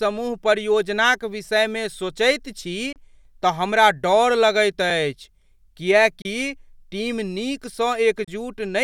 समूह परियोजनाक विषयमे सोचैत छी तऽ हमरा डर लगैत अछि किएकि टीम नीकसँ एकजुट